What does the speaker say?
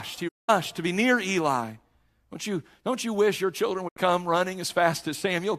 he rushed to be near Eli don't you, don't you wish your children come running as fast as Samuel